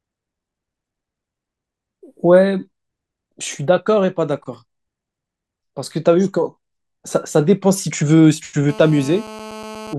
Ouais, je suis d'accord et pas d'accord. Parce que tu as vu, quand... ça, ça dépend si tu veux si tu veux t'amuser ou